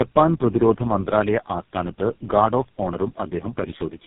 Japan പ്രതിരോധ മന്ത്രാലയ ആസ്ഥാനത്ത് ഗാർഡ് ഓഫ് ഓണറും അദ്ദേഹം പരിശോധിച്ചു.